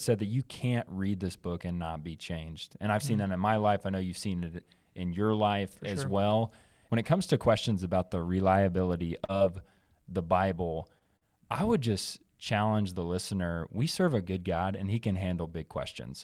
said that you can't read this book and not be changed. And I've seen mm. that in my life. I know you've seen it in your life For as sure. well. When it comes to questions about the reliability of the Bible, I would just challenge the listener we serve a good God and he can handle big questions.